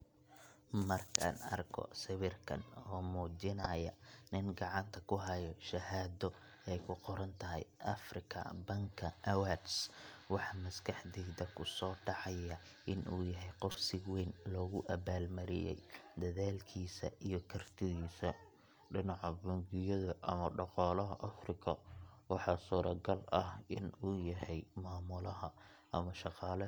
Markaan arko sawirkan oo muujinaya nin gacanta ku haya shahaado ay ku qoran tahay Africa Banker Awards, waxa maskaxdayda ku soo dhacaya in uu yahay qof si weyn loogu abaalmariyay dadaalkiisa iyo kartidiisa dhinaca bangiyada ama dhaqaalaha Afrika. Waxaa suuragal ah in uu yahay maamulaha ama shaqaale